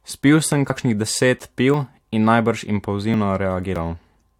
Spil sem kakšnih deset piv in najbrž impulzivno reagiral.